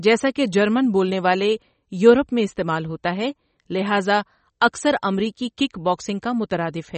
جیسا کہ جرمن بولنے والے یورپ میں استعمال ہوتا ہے، لہذا، اکثر امریکی کک باکسنگ کا مترادف ہے۔